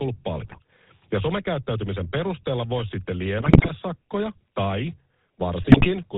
tullut paljon. Ja somekäyttäytymisen perusteella voisi sitten lieventää sakkoja tai varsinkin,